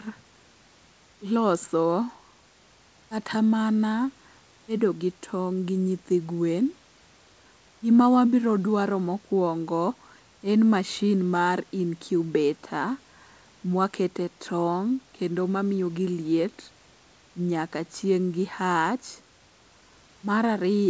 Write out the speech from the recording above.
loso kata mana bedo gi tong' gi nyithi gwen, gima wabro dwaro mokwongo en mashin mar incubator mwa kete tong' kendo mamiyogi liet nyaka chieng' gi hatch. Mar ariyo,